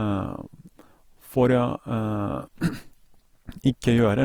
For ikke gjøre